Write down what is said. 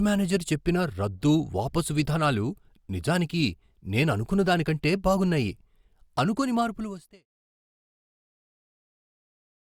Manager చెప్పిన రద్దు, వాపసు విధానాలు నిజానికి నేను అనుకున్నదానికంటే బాగున్నాయి! అనుకోని మార్పులు వస్తే నాకు మనసు కొంచెం తేలికగా ఉంటుంది.